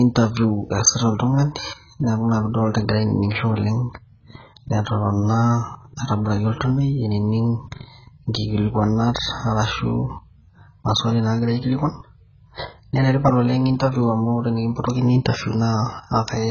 interview eesita oltung'ani neeku ina piidolta egira ainining'isho oleng netotona aitobiraki oltonei ainining nkikilikuanat arashu maswali nagirae aikilikuan naa enetipat oleng interview amu tenikimpotokini interview naa akaiyata